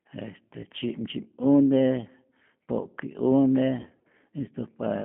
este tzyi'mtzyi'm'une', po'ki'une', ispäkpatät